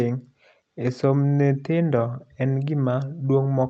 esomb nyithindo en gima duong'